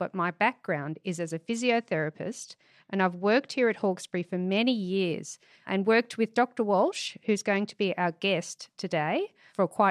but my background is as a physiotherapist, and I've worked here at Hawkesbury for many years and worked with Dr. Walsh, who's going to be our guest today, for quite